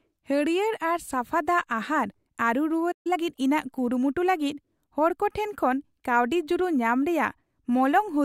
ᱦᱟᱹᱨᱭᱟᱹᱲ ᱟᱨ ᱥᱟᱯᱷᱟ ᱫᱟᱜ ᱟᱦᱟᱨ ᱟᱨᱩ ᱨᱩᱣᱟᱹᱲ ᱞᱟᱹᱜᱤᱫ ᱤᱧᱟᱹᱜ ᱠᱩᱨᱩᱢᱩᱴᱩ ᱞᱟᱹᱜᱤᱫ ᱦᱚᱲ ᱠᱚ ᱴᱷᱮᱱ ᱠᱷᱚᱱ ᱠᱟᱹᱣᱰᱤ ᱡᱩᱲᱩ ᱧᱟᱢ ᱨᱮᱭᱟᱜ ᱢᱚᱞᱚᱝ